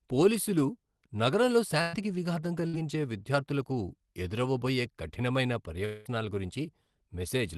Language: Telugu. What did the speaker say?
పోలీసులు నగరంలో శాంతికి విఘాతం కలిగించే విద్యార్థులకు ఎదురవబోయే కఠినమైన పర్యవసానాల గురించి మెసేజ్లు